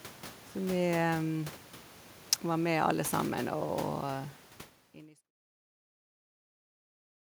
Så vi var med alle sammen og inni skogen der, så det var en fantastisk dag.